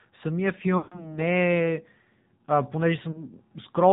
Самия филм не е понеже съм скролнал